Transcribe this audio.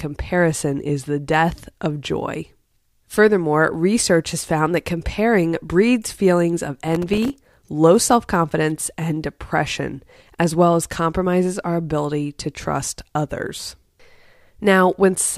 comparison is the death of joy. Furthermore, research has found that comparing breeds feelings of envy, low self confidence, and depression, as well as compromises our ability to trust others. Now, when